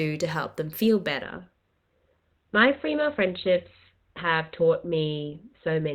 do to help them feel better. My female friendships have taught me so many